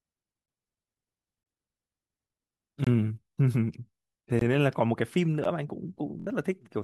ừ thế nên là còn một cái phim nữa mà anh cũng cũng rất là thích kiểu